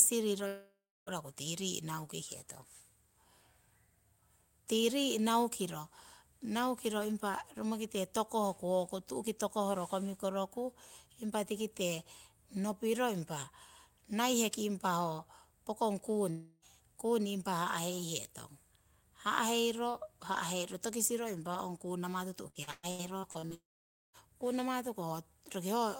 siriro kukuraku tii rii' naukihetong, tii rii' naukiro impa romokite tokohku tu'ki tokohro komikoroku impa tikite nopiro naiheki impa ho pokong kuni impa. ha'heihetong' ha'heiro ha'heiro tokisiro impa ho kunamatu ha'heiro komikiro, kunamatu